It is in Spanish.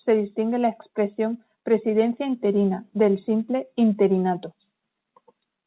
se distingue la expresión "presidencia interina" del simple "interinato".